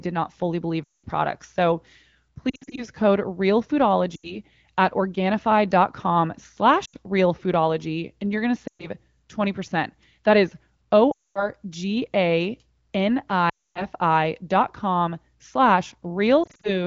did not fully believe products. So please use code REALFoodology at Organifi.com slash RealFoodology and you're going to save 20%. That is O-R-G-A-N-I-F-I dot com slash RealFood,